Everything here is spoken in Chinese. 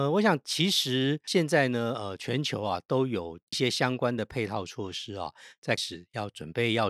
我想其实现在呢，呃，全球啊都有。些相关的配套措施啊，在始要准备要